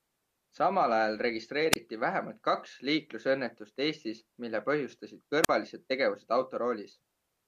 Samal ajal registreeriti vähemalt kaks liiklusõnnetust Eestis, mille põhjustasid kõrvalised tegevused autoroolis.